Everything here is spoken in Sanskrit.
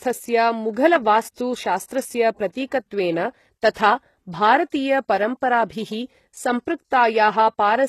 मुग़लवास्तुशास्त्रस्य प्रतीकत्वेनतथा भारतीयपरम्पराभिः संपृक्तायाः